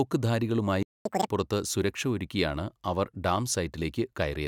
തോക്കുധാരികളുമായി കുതിരപ്പുറത്ത് സുരക്ഷയൊരുക്കിയാണ് അവർ ഡാം സൈറ്റിലേക്ക് കയറിയത്.